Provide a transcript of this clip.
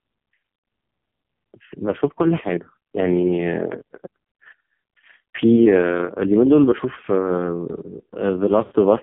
بشوف كل حاجه يعني آه، في آه، اليومين دول بشوف ذا لاست اوف اس